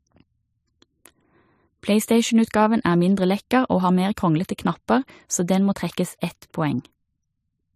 Playstationutgaven er mindre lekker og har mer kronglete knapper, så den må trekkes ett poeng.